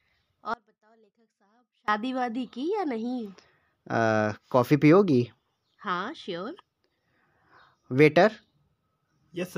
और बताओ लेखक साहब शादी वादी की या नहीं कॉफ़ी पियोगी हाँ श्योर वेटर यस